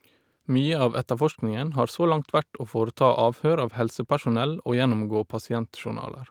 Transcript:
Mye av etterforskningen har så langt vært å foreta avhør av helsepersonell og gjennomgå pasientjournaler.